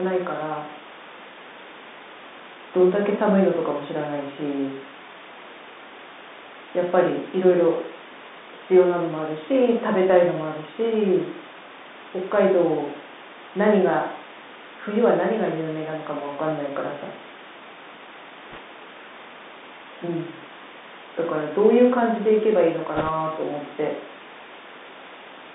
ないから、どんだけ寒いのとかも知らないし、やっぱりいろいろ必要なのもあるし、食べたいのもあるし、北海道何が、冬は何が有名なのかもわかんないからさ。うん。だからどういう感じで行けばいいのかなと思って。